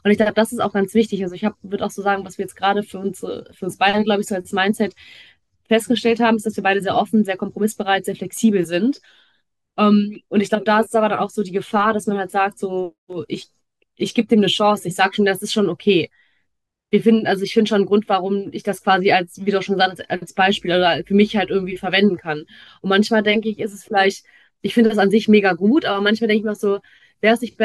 Und ich glaube, das ist auch ganz wichtig. Also ich würde auch so sagen, was wir jetzt gerade für uns, äh, für uns beide, glaube ich, so als Mindset festgestellt haben, ist, dass wir beide sehr offen, sehr kompromissbereit, sehr flexibel sind. Ähm, und ich glaube, da ist aber dann auch so die Gefahr, dass man halt sagt, so, ich, ich gebe dem eine Chance, ich sage schon, das ist schon okay wir finden, also ich finde schon einen Grund, warum ich das quasi als, wie du auch schon gesagt hast, als Beispiel oder für mich halt irgendwie verwenden kann. Und manchmal denke ich, ist es vielleicht, ich finde das an sich mega gut, aber manchmal denke ich mir auch so, wäre es nicht